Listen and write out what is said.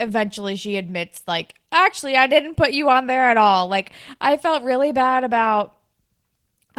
eventually she admits, like, actually, I didn't put you on there at all. Like, I felt really bad about